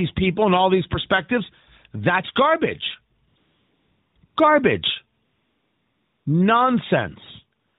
people and all these perspectives, that's garbage. Garbage. Nonsense.